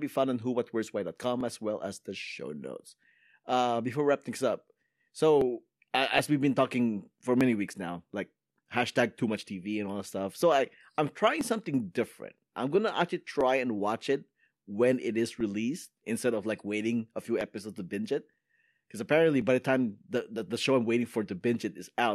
be found on whowhatwhereswhy.com as well as the show notes. Uh, before wrap things up, so uh, as we've been talking for many weeks now, like hashtag too much TV and all that stuff. So I I'm trying something different. I'm gonna actually try and watch it when it is released instead of like waiting a few episodes to binge it. Because apparently, by the time the, the, the show I'm waiting for to binge it is out,